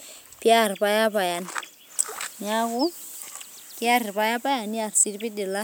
piar payapayan, niaku kiar payapayan ,niar si ilpidila,